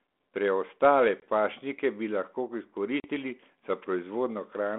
Preostale pašnike bi lahko izkoristili za proizvodnjo hrane